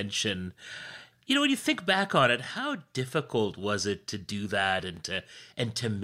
convention. You know, when you think back on it, how difficult was it to do that and to and to